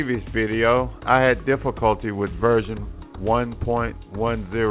video, I had difficulty with version 1.10